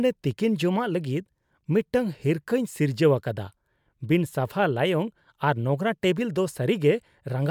ᱛᱤᱠᱤᱱ ᱡᱚᱢᱟᱜ ᱞᱟᱹᱜᱤᱫ ᱢᱤᱫᱴᱟᱝ ᱦᱤᱨᱠᱟᱹᱧ ᱥᱤᱨᱡᱟᱹᱣ ᱟᱠᱟᱫᱟ ᱼᱵᱤᱱᱼᱥᱟᱯᱷᱟ ᱞᱟᱭᱚᱝ ᱟᱨ ᱱᱚᱝᱨᱟ ᱴᱮᱵᱤᱞ ᱫᱚ ᱥᱟᱹᱨᱤᱜᱮ